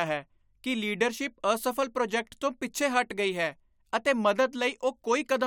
ਹੈ ਕਿ ਲੀਡਰਸ਼ਿਪ ਅਸਫ਼ਲ ਪ੍ਰੋਜੈਕਟ ਤੋਂ ਪਿੱਛੇ ਹਟ ਗਈ ਹੈ ਅਤੇ ਮਦਦ ਲਈ ਉਹ ਕੋਈ ਕਦਮ